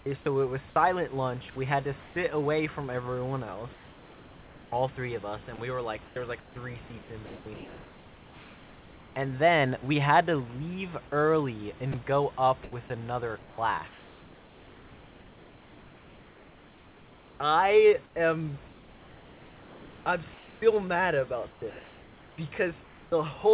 so it was silent lunch. We had to sit away from everyone else. All three of us and we were like there was like three seats in between us. And then we had to leave early and go up with another class. I am I'm still mad about this because the whole